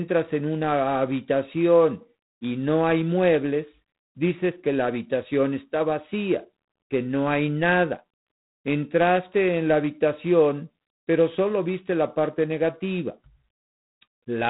entras en una habitación y no hay muebles, dices que la habitación está vacía, que no hay nada. Entraste en la habitación, pero solo viste la parte negativa. La